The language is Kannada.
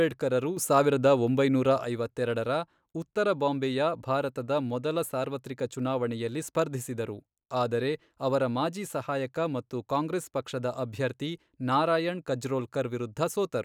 ಅಂಬೇಡ್ಕರರು, ಸಾವಿರದ ಒಂಬೈನೂರ ಐವತ್ತೆರಡರ, ಉತ್ತರ ಬಾಂಬೆಯ ಭಾರತದ ಮೊದಲ ಸಾರ್ವತ್ರಿಕ ಚುನಾವಣೆಯಲ್ಲಿ ಸ್ಪರ್ಧಿಸಿದರು, ಆದರೆ ಅವರ ಮಾಜಿ ಸಹಾಯಕ ಮತ್ತು ಕಾಂಗ್ರೆಸ್ ಪಕ್ಷದ ಅಭ್ಯರ್ಥಿ ನಾರಾಯಣ್ ಕಜ್ರೋಲ್ಕರ್ ವಿರುದ್ಧ ಸೋತರು.